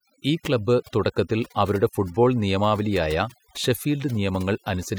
ഈ ക്ലബ്ബ് തുടക്കത്തിൽ അവരുടെ ഫുട്ബോൾ നിയമാവലിയായ 'ഷെഫീൽഡ് നിയമങ്ങൾ'